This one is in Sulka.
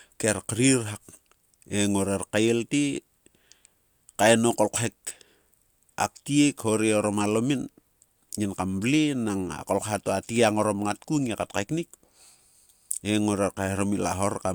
ker krir hak. He ngorer karl te, kaen o kolkhek aktiek hore orom alomin yin kam vle nang a kolkha to atgiang ngatku ngia kat kaeknik, he ngo rer kaeharom i la hor kam